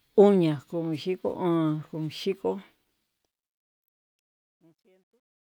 Oñia, komixhiko o'on, komixhiko o'on ciento.